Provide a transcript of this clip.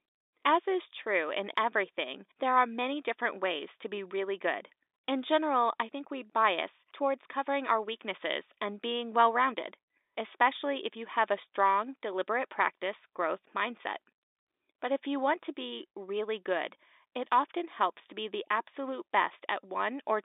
As is true in everything, there are many different ways to be really good. In general, I think we bias towards covering our weaknesses and being well rounded especially if you have a strong, deliberate practice growth mindset. But if you want to be really good, it often helps to be the absolute best at one or